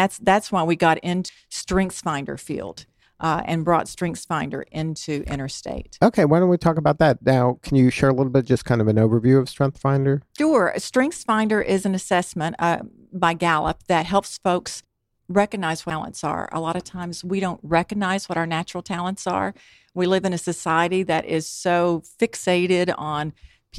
that's that's why we got into strengths finder field uh, and brought strengths finder into interstate okay why don't we talk about that now can you share a little bit just kind of an overview of strength finder sure strengths finder is an assessment uh, by gallup that helps folks recognize what talents are a lot of times we don't recognize what our natural talents are we live in a society that is so fixated on